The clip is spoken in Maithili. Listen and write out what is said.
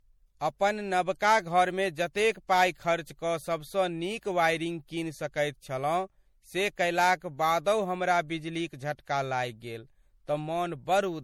अपन नबका घरमे जतेक पाइ खर्च कऽ सबसँ नीक वायरिंग कीनि सकैत छलहुँ से कयलाक बादहु हमरा बिजलीक झटका लागि गेल तँ मन बड़